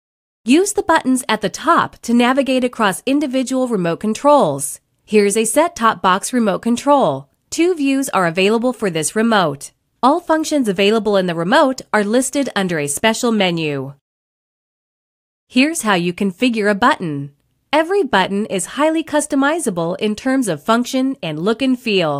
Use the buttons at the top to navigate across individual remote controls. Here's a set top box remote control. Two views are available for this remote. All functions available in the remote are listed under a special menu. Here's how you configure a button. Every button is highly customizable in terms of function and look and feel.